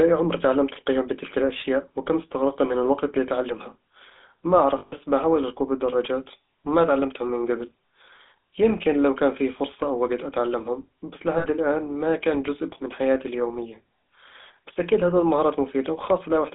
بأي عمرٍ تعلمت القيام بتلك الأشياء، وكم استغرقت من الوقت لتعلمها؟ ما أعرف السباحة ولا ركوب الدراجات، وما تعلمتهم من قبل يمكن لو كان في فرصة أو وقت أتعلمهم، بس لحد الآن ما كان جزء من حياتي اليومية بس أكيد هذول مهارات مفيدة، وخاصة لو